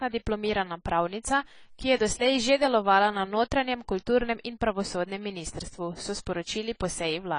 diplomirana pravnica, ki je doslej že delovala na notranjem, kulturnem in pravosodnem ministrstvu, so sporočili po seji